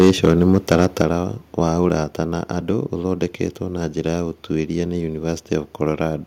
simulations nĩ mũtaratara wa ũrata na andũ ũthondeketwo na njĩra ya ũtuĩria nĩ University of Colorado.